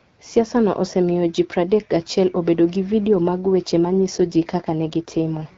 siasano osemiyo ji 31 obedo gi vidio mag weche manyiso ji kaka ne gitimo.